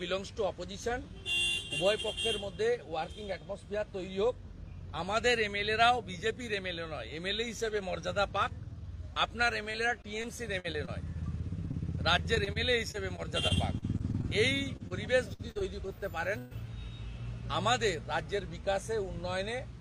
belongs to opposition উভয় পক্ষের মধ্যে ওয়ার্কিং অ্যাটমসফিয়ার তৈরি হোক আমাদের এমএলএরাও বিজেপির এমএলএ নয় এমএলএ হিসেবে মর্যাদা পাক আপনার এমএলএরা টিএমসির এমএলএ নয় রাজ্যের এমএলএ হিসেবে মর্যাদা পাক এই পরিবেশ যদি তৈরি করতে পারেন আমাদের রাজ্যের বিকাশে উন্নয়নে